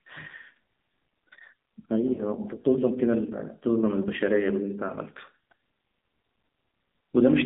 حقيقة انت بتظلم كده ال- بتظلم البشرية باللي انت عملته وده مش